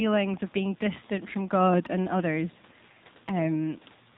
feelings of being distant from God and others? Um,